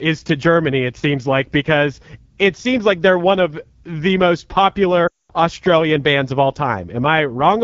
is to Germany, it seems like, because it seems like they're one of the most popular Australian bands of all time. Am I wrong